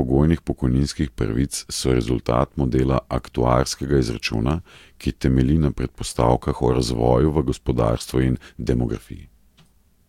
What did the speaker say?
pogojnih pokojninskih pravic so rezultat modela aktuarskega izračuna, ki temelji na predpostavkah o razvoju v gospodarstvu in demografiji.